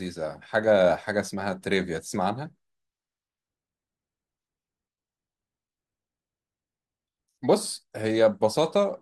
لذيذه حاجه حاجه اسمها تريفيا تسمع عنها بص هي ببساطه